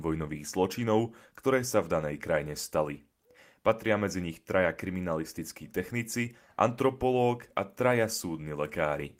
vojnových zločinov, ktoré sa v danej krajine stali. Patria medzi nich traja kriminalistickí technici, antropológ a traja súdni lekári.